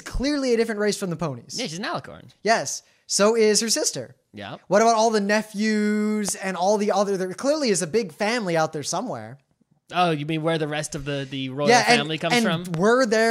clearly a different race from the ponies. Yeah, she's an alicorn. Yes. So is her sister. Yeah. What about all the nephews and all the other? There clearly is a big family out there somewhere. Oh, you mean where the rest of the the royal yeah, and, family comes and from? Were there